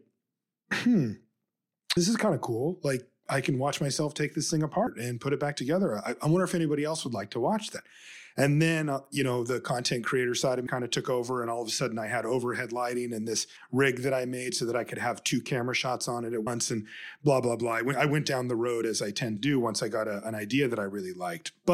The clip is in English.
hmm, this is kind of cool. Like, I can watch myself take this thing apart and put it back together. I, I wonder if anybody else would like to watch that. And then, uh, you know, the content creator side of kind of took over, and all of a sudden I had overhead lighting and this rig that I made so that I could have two camera shots on it at once and blah, blah, blah. I went, I went down the road as I tend do once I got a, an idea that I really liked.